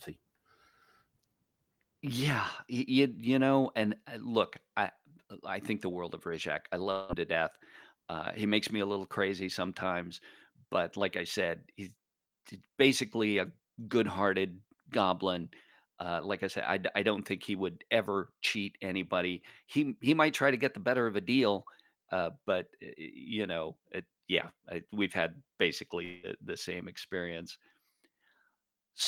Yeah, you you know, and uh, look, I I think the world of Rizak. I love to death. Uh, he makes me a little crazy sometimes, but like I said, he's basically a good-hearted goblin uh, like I said, I, I, don't think he would ever cheat anybody. He he might try to get the better of a deal, uh, but uh, you know, it, yeah, I, we've had basically the the same experience.